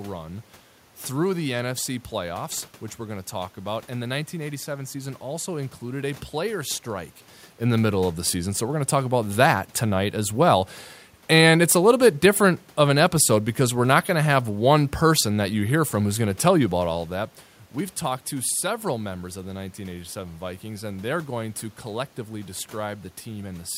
run through the NFC playoffs, which we're going to talk about. And the 1987 season also included a player strike in the middle of the season. So we're going to talk about that tonight as well. And it's a little bit different of an episode because we're not going to have one person that you hear from who's going to tell you about all of that. We've talked to several members of the 1987 Vikings, and they're going to collectively describe the team and the